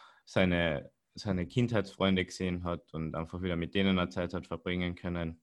seine, seine Kindheitsfreunde gesehen hat und einfach wieder mit denen eine Zeit hat verbringen können.